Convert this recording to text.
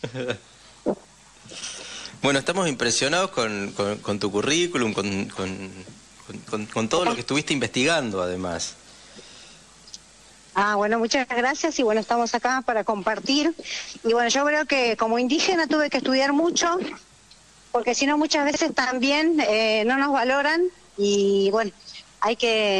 bueno, estamos impresionados con, tu currículum, con, todo lo que estuviste investigando además. Ah, bueno, muchas gracias y bueno, estamos acá para compartir. Y bueno, yo creo que como indígena tuve que estudiar mucho, porque si no muchas veces también eh, no nos valoran y bueno, hay que